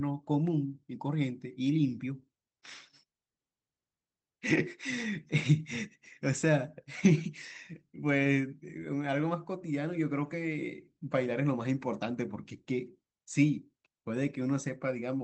común y corriente y limpio, O sea, pues un- algo más cotidiano, yo creo que bailar es lo más importante, porque es que sí, puede que uno sepa, digamos,